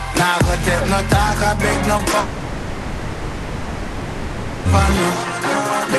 Nah, go take no talk, I beg no never know. Bet